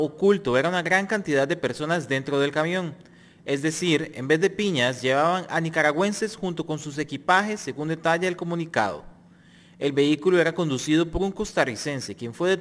oculto era una gran cantidad de personas dentro del camión. Es decir, en vez de piñas, llevaban a nicaragüenses junto con sus equipajes, según detalla el comunicado. El vehículo era conducido por un costarricense, quien fue